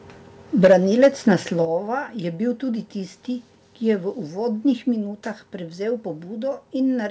Branilec naslova je bil tudi tisti, ki je v uvodnih minutah prevzel pobudo in